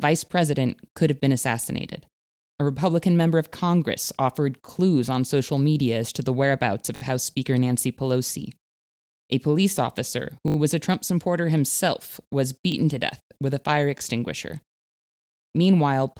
vice president could have been assassinated. A Republican member of Congress offered clues on social media as to the whereabouts of House Speaker Nancy Pelosi. A police officer, who was a Trump supporter himself, was beaten to death with a fire extinguisher. Meanwhile,